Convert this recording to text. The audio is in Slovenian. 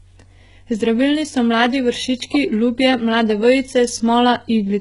Zdravilni so mladi vršički, lubje, mlade vejice, smola,